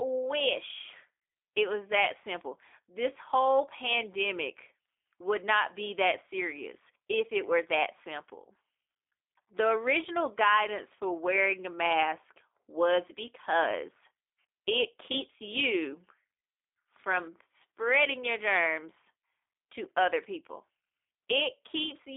wish it was that simple. This whole pandemic would not be that serious if it were that simple. The original guidance for wearing a mask was because it keeps you from spreading your germs to other people. It keeps